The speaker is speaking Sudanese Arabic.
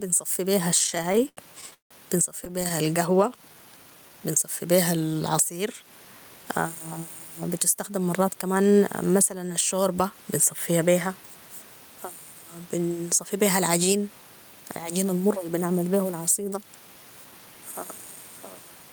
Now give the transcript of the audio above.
بنصفي بيها الشاي ، بنصفي بيها القهوة ، بنصفي بيها العصير بتستخدم مرات كمان مثلاً الشوربة بنصفيا بيها بنصفي بيها العجين العجين المر البنعمل بيهو العصيدة ،